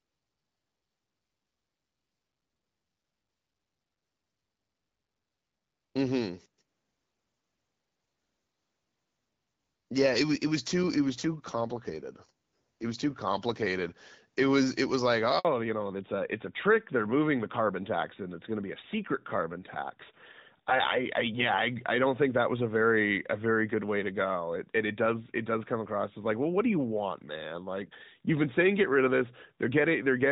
hmm yeah it, wa- it was too it was too complicated it was too complicated it was it was like oh you know it's a it's a trick they're moving the carbon tax and it's going to be a secret carbon tax I, I, I yeah, I, I don't think that was a very a very good way to go. It, it it does it does come across as like, well, what do you want, man? Like you've been saying get rid of this. They're getting they're